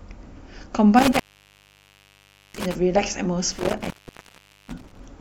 combine relaxed atmosphere